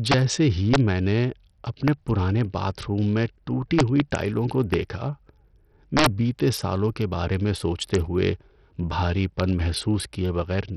جیسے ہی میں نے اپنے پرانے باتھ روم میں ٹوٹی ہوئی ٹائلوں کو دیکھا، میں بتیے سالوں کے بارے میں سوچتے ہوئے، بھاری پن محسوس کیے بغیر